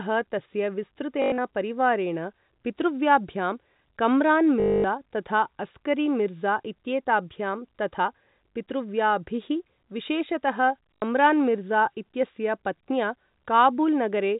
तस्य विस्तृतेन परिवारेण, पितृव्याभ्यां कम्रान् मिर्ज़ा तथा अस्करी मिर्ज़ा इत्येताभ्यां तथा पितृव्याभिः, विशेषतः कम्रान् मिर्ज़ा इत्यस्य पत्न्या, काबूल् नगरे